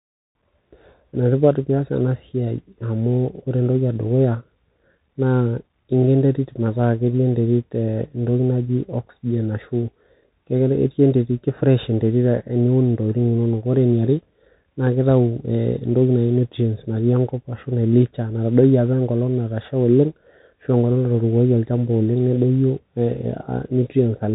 Enetipat piyas ena siai amu ore etoki edukuya naa, ingo enterit metaa ketii enterit eh etoki naji, oxygen ashu, ki fresh enterit teniun intokitin inonok. Ore eniare naa kitayu etoki naji nutrients natii enkop ashu, nailicha natadoyie apa ekolong natasha oleng, ashu ekolong natuturoki olchamba oleng nedoyio nutrients alo